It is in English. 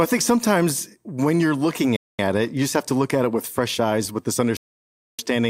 I think sometimes when you're looking at it, you just have to look at it with fresh eyes, with this understanding